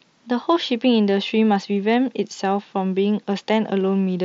the whole shipping industry must revamp itself from being A standalone middle